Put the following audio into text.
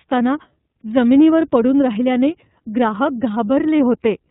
असताना जमिनीवर पडून राहिल्याने ग्राहक घाबरले होते.